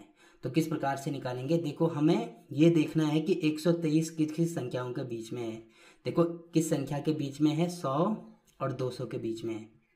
तो किस प्रकार से निकालेंगे देखो हमें ये देखना है कि 123 किस किस संख्याओं के बीच में है देखो किस संख्या के बीच में है 100 और 200 के बीच में है